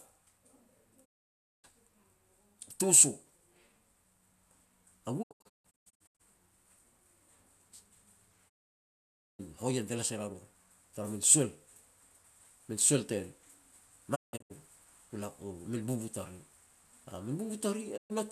tuso, a wook, min hoien te les e ria ru tara min suel, min suel te mak e ruru, u lapun min bubu tariri. A min bubu tariri, natei